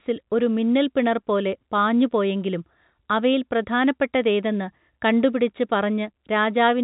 ഒരു മിന്നല്പിണർ പോലെ പാഞ്ഞുപോയെങ്കിലും അവയിൽ പ്രധാനപ്പെട്ടതേതെന്ന് കണ്ടുപിടിച്ച് പറഞ്ഞ് രാജാവിൻറെ